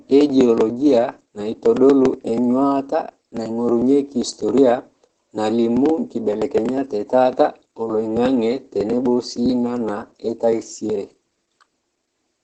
e geolojia naitodolu enyuata naingorunyieki historia nalimu nkibelekenyat e taata oloingange tenebo sii nana e taisre.